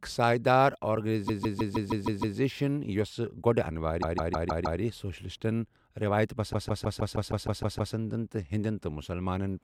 سایہِ دار آرگنایزیشن یۅس گۅڈٕ انوارِ سوشلِسٹن، رٮ۪وایت پسندن تہٕ ہیٚندٮ۪ن تہٕ مُسلمانن